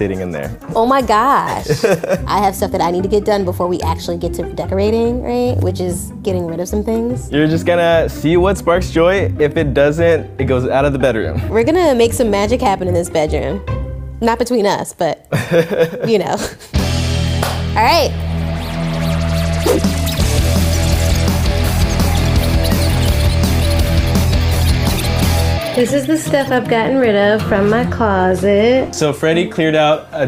in there. Oh my gosh. I have stuff that I need to get done before we actually get to decorating, right? Which is getting rid of some things. You're just gonna see what sparks joy. If it doesn't, it goes out of the bedroom. We're gonna make some magic happen in this bedroom. Not between us, but you know. All right. This is the stuff I've gotten rid of from my closet. So Freddie cleared out a